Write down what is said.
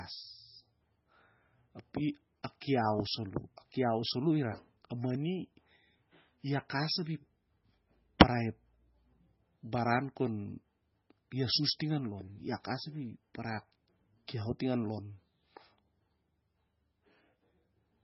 garas. Api a kiau saloh irak, i akas ap i parai ep baran api asus ting anlon.